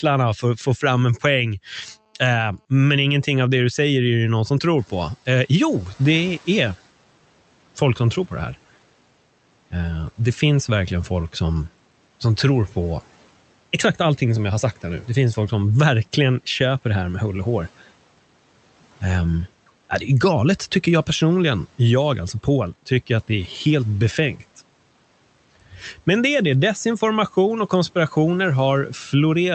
växlarna för att få fram en poäng. Uh, men ingenting av det du säger är ju någon som tror på. Uh, jo, det är folk som tror på det här. Uh, det finns verkligen folk som, som tror på exakt allting som jag har sagt här nu. Det finns folk som verkligen köper det här med hull och hår. Um, det är galet tycker jag personligen. Jag, alltså Paul, tycker att det är helt befängt. Men det är det. Desinformation och konspirationer har florerat